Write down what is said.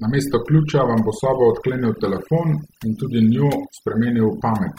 Namesto ključa vam bo sobo odklenil telefon in tudi njo spremenil v pametno.